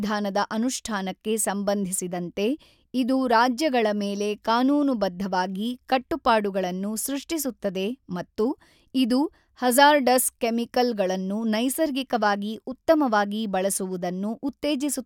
ಅನುಷ್ಠಾನಕ್ಕೆ ಸಂಬಂಧಿಸಿದಂತೆ ಇದು ರಾಜ್ಯಗಳ ಮೇಲೆ ಕಾನೂನುಬದ್ಧವಾಗಿ ಕಟ್ಟುಪಾಡುಗಳನ್ನು ಸೃಷ್ಟಿಸುತ್ತದೆ ಮತ್ತು ಇದು ಹಜಾರ್ಡಸ್ ಕೆಮಿಕಲ್ ಗಳನ್ನು ನೈಸರ್ಗಿಕವಾಗಿ ಉತ್ತಮವಾಗಿ ಬಳಸುವುದನ್ನು ಉತ್ತೇಜಿಸುತ್ತದೆ.